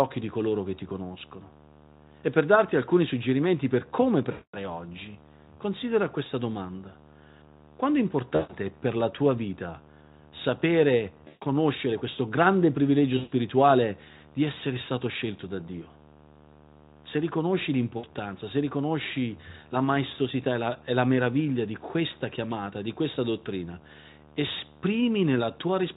occhi di coloro che ti conoscono. E per darti alcuni suggerimenti per come pregare oggi, considera questa domanda. Quanto importante è per la tua vita sapere e conoscere questo grande privilegio spirituale di essere stato scelto da Dio. Se riconosci l'importanza, se riconosci la maestosità e la, e la meraviglia di questa chiamata, di questa dottrina, esprimi nella tua